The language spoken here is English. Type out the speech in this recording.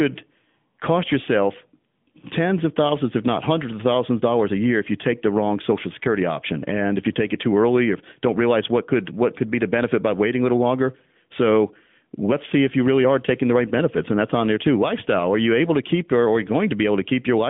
could cost yourself tens of thousands if not hundreds of thousands of dollars a year if you take the wrong social security option and if you take it too early or don't realize what could what could be the benefit by waiting a little longer so let's see if you really are taking the right benefits. And that's on there too. Lifestyle. Are you able to keep or are you going to be able to keep your